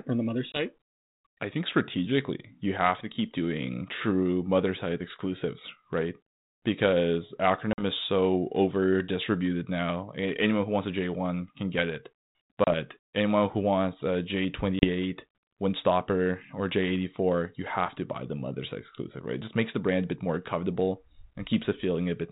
it from the mother site? I think strategically, you have to keep doing true mother site exclusives, right? Because acronym is so over distributed now. Anyone who wants a J1 can get it. But anyone who wants a J28 Windstopper or J84, you have to buy the mother's exclusive, right? It just makes the brand a bit more covetable and keeps the feeling a bit